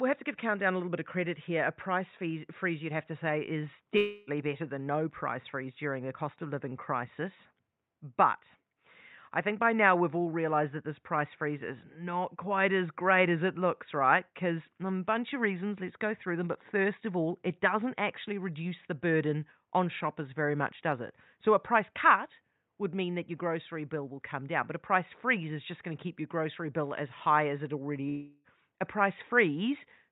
we'll have to give Countdown a little bit of credit here. A price freeze, you'd have to say, is definitely better than no price freeze during a cost of living crisis. But I think by now we've all realised that this price freeze is not quite as great as it looks, right? Because a bunch of reasons, let's go through them. But first of all, it doesn't actually reduce the burden on shoppers very much, does it? So a price cut would mean that your grocery bill will come down, but a price freeze is just going to keep your grocery bill as high as it already A price freeze